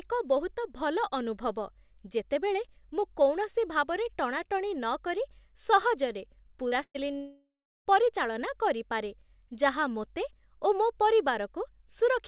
ଏକ ବହୁତ ଭଲ ଅନୁଭବ ଯେତେବେଳେ ମୁଁ କୌଣସି ଭାବରେ ଟଣାଟଣି ନକରି ସହଜରେ ପୂରା ସିଲିଣ୍ଡରକୁ ପରିଚାଳନା କରିପାରେ, ଯାହା ମୋତେ ଓ ମୋ ପରିବାରକୁ ସୁରକ୍ଷିତ